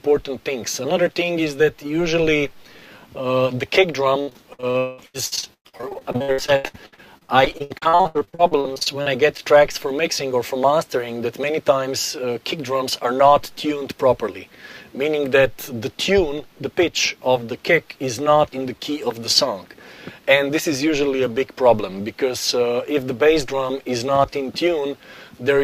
important things. Another thing is that usually uh, the kick drum uh, is, or a better said, I encounter problems when I get tracks for mixing or for mastering that many times uh, kick drums are not tuned properly, meaning that the tune, the pitch of the kick is not in the key of the song. And this is usually a big problem because uh, if the bass drum is not in tune, there